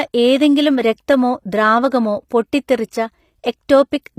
ഏതെങ്കിലും രക്തമോ ദ്രാവകമോ പൊട്ടിത്തെറിച്ച എക്ടോപിക്